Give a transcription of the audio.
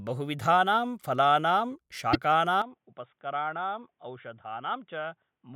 बहुविधानां फलानाम्, शाकानाम्, उपस्कराणम्, औषधानां च